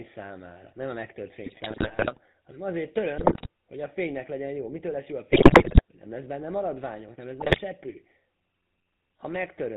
számára. Nem a megtört fény számára, hanem azért töröm, hogy a fénynek legyen jó. Mitől lesz jó a fénynek? Hogy nem lesz benne maradványok, nem lesz benne seprű. Ha megtöröm,